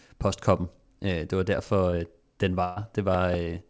postkoppen. Øh, det var derfor, øh, den var der. Det var, øh,